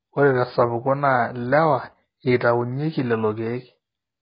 ore tesapuko naa ilewa eitaunyieki lelo keek